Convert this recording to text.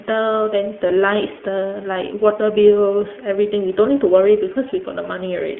rental then the lights the like water bills everything we don't need to worry because we got the money already